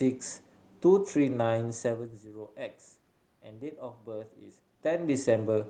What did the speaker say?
six two three nine seven zero X and date of birth is ten December